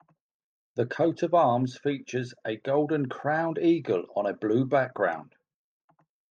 The coat of arms features a golden crowned eagle on a blue background.